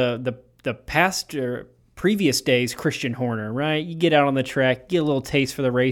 the the the past or er, previous days Christian Horner, right? You get out on the track, get a little taste for the